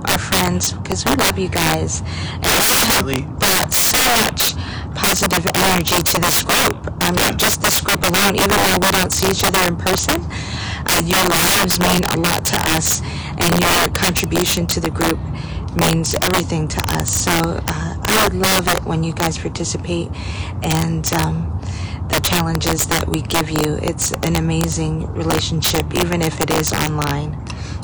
our friends because we love you guys. And Most you definitely. have brought so much positive energy to this group. I mean, yeah. just this group alone, even though we don't see each other in person, uh, your lives mean a lot to us, and your contribution to the group means everything to us. So uh, I love it when you guys participate and um, the challenges that we give you. It's an amazing relationship, even if it is online.